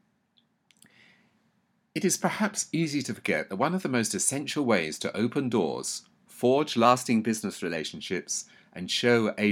It is perhaps easy to forget that one of the most essential ways to open doors, forge lasting business relationships, and show